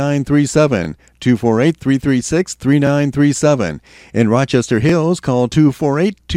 248-336-3937. In Rochester Hills, call